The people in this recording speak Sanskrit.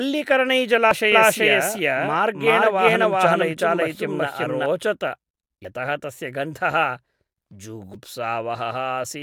पल्लिकरनैजलाशयस्य मार्गेण वाहनं चालयितुं मह्यं न अरोचत, यतः तस्य गन्धः जुगुप्सावहः आसीत्।